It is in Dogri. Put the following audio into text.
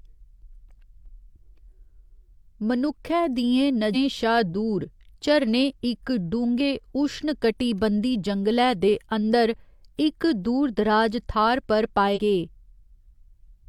मनुक्खै दियें नजरें शा दूर, झरने इक डुंगे उश्णकटिबंधी जंगलै दे अंदर इक दूरदराज थाह्‌‌‌र पर पाए गे।